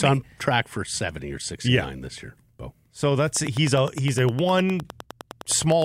on track for 70 or 69 yeah. this year. Bo. So that's he's a he's a one small